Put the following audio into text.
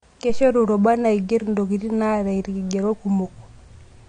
Keishoru irubat naigerr intokiting' naata irkigerot kumok.